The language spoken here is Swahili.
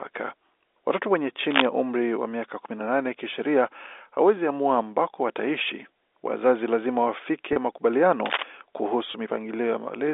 talaka. Watoto wenye chini ya umri wa miaka 18 kisheria hawezi amua ambako wataishi. Wazazi lazima wafike makubaliano kuhusu mipangilio ya malezi